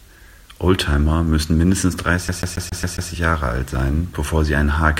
Oldtimer müssen mindestens dreißig Jahre alt sein, bevor sie ein